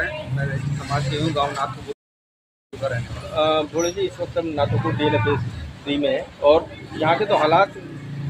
है मैं समाज के हूँ गांव नाथपुर का रहने वाला भोले जी इस वक्त हम नाथपुर डी एल एफ में है और यहाँ के तो हालात